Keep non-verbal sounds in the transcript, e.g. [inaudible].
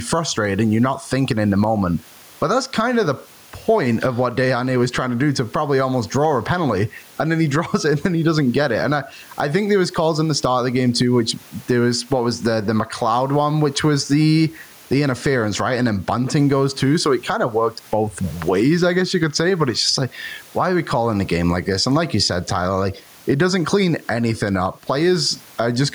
frustrated and you're not thinking in the moment. But that's kind of the point of what Desharnais was trying to do to probably almost draw a penalty. And then he [laughs] draws it and then he doesn't get it. And I, I think there was calls in the start of the game too, which there was what was the the McLeod one, which was the the interference, right? And then Bunting goes too. So it kind of worked both ways, I guess you could say. But it's just like, why are we calling the game like this? And like you said, Tyler, like it doesn't clean anything up. Players are just